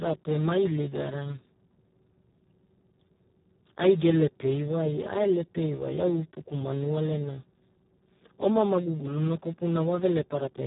pe ma iligara, ai ge lepei wai, ae lepei wai au Upuku manuwalena. Oma maguguluna kopuna wa Velepara pene